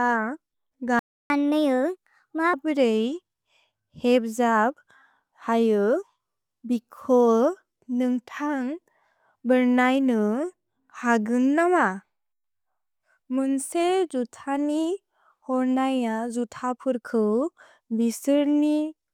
गान्नेउ मा प्रए हेब् जब् हैउ बिखो नुन्ग् थन्ग् बेर्नैनु हागुन् नमा। मुन्से जुथनि होर्नैअ जुथपुर्कु बिसिर्नि